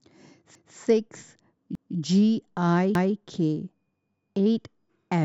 six G I K eight